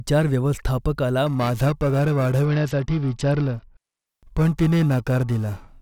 H. R. व्यवस्थापकाला माझा पगार वाढवण्यासाठी विचारलं पण तिने नकार दिला.